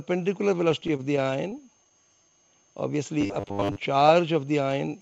perpendicular velocity of the ion, obviously upon charge of the ion